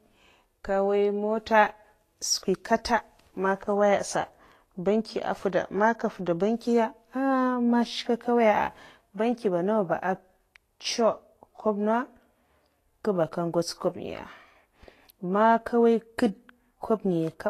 nka nwaiya mota skwi kata nka nwiya sa bankiya nfuda man ka nfwuda banki ah man shke nka nwaiya banki ba ehn nawa ba n'chow kwoba na ka ba ngeyts kwoba ngaya man nka nwaiya nke'd nwkoba nagay